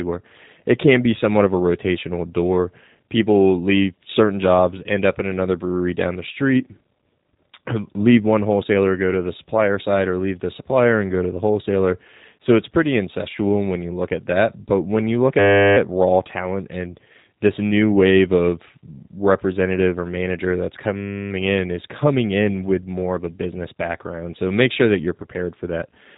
where it can be somewhat of a rotational door. People leave certain jobs, end up in another brewery down the street, leave one wholesaler, go to the supplier side, or leave the supplier and go to the wholesaler so it's pretty incestual when you look at that. But when you look at raw talent and this new wave of representative or manager that's coming in is coming in with more of a business background. So make sure that you're prepared for that.